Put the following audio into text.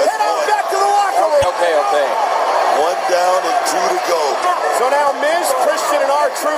Head on back to the locker room. Okay, okay, okay. One down and two to go. So now Miz, Christian, and R-Truth